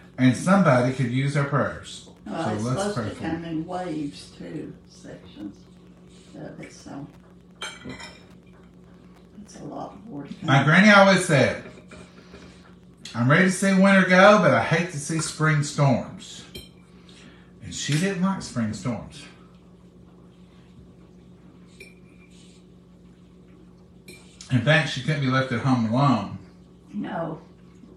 and somebody could use our prayers. Well, so it's let's supposed pray to for come in waves too, sections of it. So it's a lot of work. My granny always said, "I'm ready to see winter go, but I hate to see spring storms." And she didn't like spring storms. In fact, she couldn't be left at home alone. No.